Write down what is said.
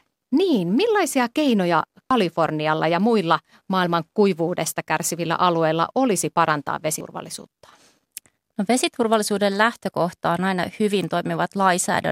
Niin, millaisia keinoja Kalifornialla ja muilla maailman kuivuudesta kärsivillä alueilla olisi parantaa vesiturvallisuutta? No vesiturvallisuuden lähtökohta on aina hyvin toimivat lainsäädännön